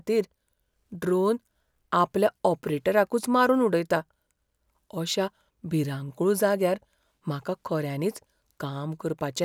drone आपल्या ऑपरेटराकच मारून उडयता अशा भिरांकूळ जाग्यार म्हाका खऱ्यांनीच काम करपाचें